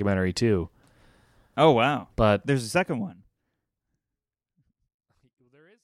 documentary too. Oh wow! But there's a second one. there is